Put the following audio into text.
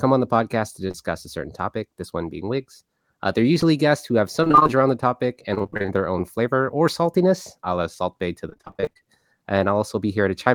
come on the podcast to discuss a certain topic, this one being wigs. Uh, they're usually guests who have some knowledge around the topic and will bring their own flavor or saltiness, a la Salt Bae, to the topic. And I'll also be here to chime